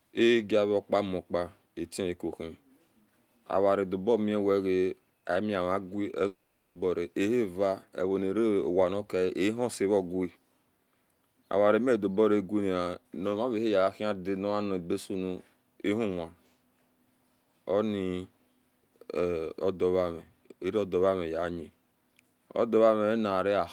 ageopamapa atwnacohi odolobmize amiage doge oduobra ahivanti ovarowa nikoahisevege amiadibagen nimavahiye uda nanibesun ahuwo onioduvami lori odu vami yega odumu vami onrarahunn